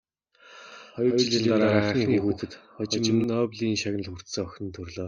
Хоёр жилийн дараа анхны хүүхэд, хожим Нобелийн шагнал хүртсэн охин нь төрлөө.